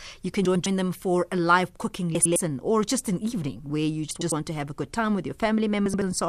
You can join them for a live cooking lesson or just an evening where you just want to have a good time with your family members and so